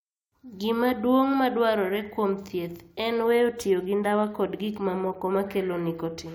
Gima duong' madwarore kuom thieth en weyo tiyo gi ndawa kod gik mamoko makelo nicotine.